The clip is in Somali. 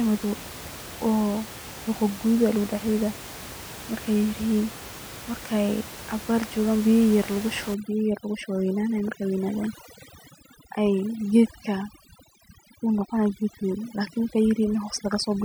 madow gudaheda aya lugudex ridaya markey yaryihin. Markey cabaar jogan oo biyo yar lugushubo wey weynanayin markey weynadan aya gedka noqonaya ged ween lakin marki hoos wa